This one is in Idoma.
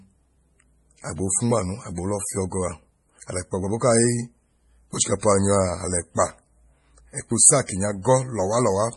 agboo fu nmaanu agboo lọ fiọgọ a alẹkpa gbọbu kai kp'ochikapaa nyọ aa alẹkpa ẹkpu sacki nya gọ lọwa lọwa